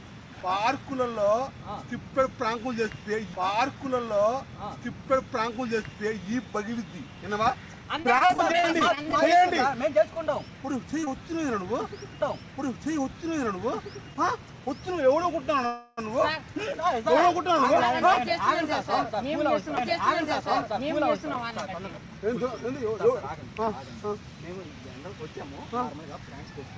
పార్కులలో తిప్పడు ప్రాంకులు చేస్తే పార్కులలో తిప్పడు ప్రాంకులు చేస్తే ఈ బగిలిద్ది విన్నవా చేసుకుంటాం ఇప్పుడు చెయ్యి వచ్చినది నువ్వు ఇప్పుడు చెయ్యి వచ్చినది నువ్వు వచ్చి ఎవడో కుట్టినావు నువ్వు ఎవడో కుట్టినావు మేము జనరల్ వచ్చాము